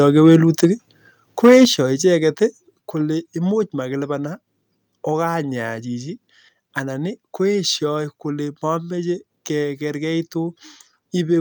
kewelutik koeshoi icheket kolee imuch makilipana okanyaa chichii anan koibee kouyoo